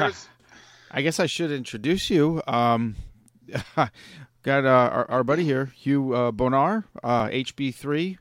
There's... I guess I should introduce you. Um, got uh, our, our, buddy here, Hugh uh, Bonar, uh, HB3,